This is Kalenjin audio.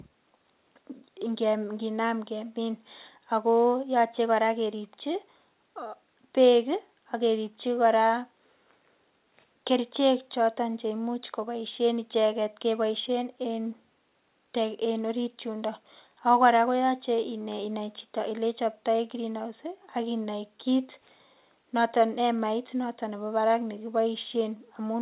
inkinam kemin ako yoche Koraa keripchi beek kii ak keripchi Koraa kerichek choton cheimuche koboishen icheket keboishen en Tek en orit yundon. Ako Koraa koyoche inai chito oleichoptoi green house si ak inai kit noton emait noton nebo barak nekiboishen amun